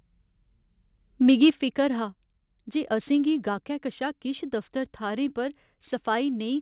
मिगी फिकर हा जे असें गी गाह्कै कशा किश दफ्तर थाह्रें पर सफाई नेईं